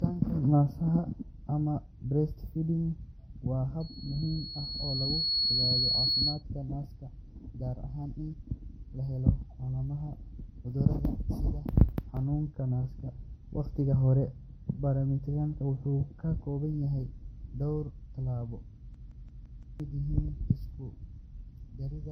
naaska ama breast finding waa hab muhiim ah oo lagu ogaado caafimaadka naaska, gaar ahaan in la helo calaamadaha cudurrada sida kansarka naaska waqtigii hore. Baaritaankani wuxuu ka kooban yahay dhowr talaabo mid yihiin is-isku-daraasadda